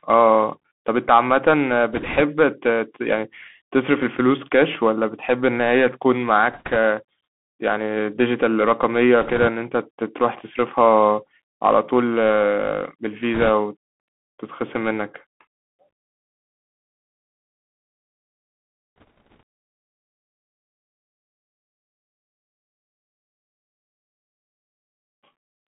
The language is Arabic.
آه طب أنت عامة بتحب ت... ت- يعني تصرف الفلوس كاش ولا بتحب إن هي تكون معاك آه، يعني ديجيتال رقمية كده إن أنت ت- تروح تصرفها على طول آه، بالفيزا وتتخصم منك